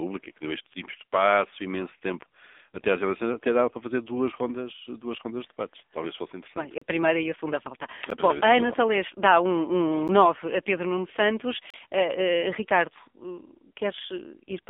República, que deu este tipo de espaço, imenso tempo até às eleições, até dava para fazer duas rondas, duas rondas de debates. Talvez fosse interessante. Bem, a primeira e a segunda volta. A, Bom, a Ana Salés dá um, um 9 a Pedro Nuno Santos. Uh, uh, Ricardo, uh, queres ir